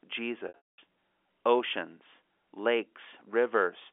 Jesus oceans, lakes, rivers,